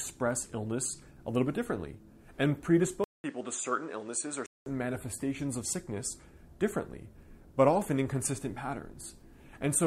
express illness a little bit differently and predispose people to certain illnesses or certain manifestations of sickness differently, but often in consistent patterns. And so